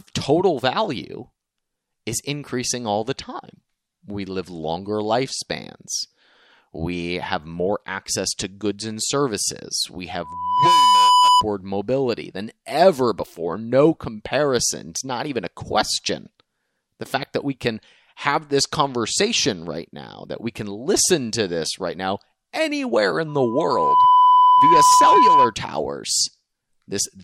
total value is increasing all the time. We live longer lifespans. We have more access to goods and services. We have way more upward mobility than ever before. No comparison. It's not even a question. The fact that we can have this conversation right now, that we can listen to this right now anywhere in the world via cellular towers this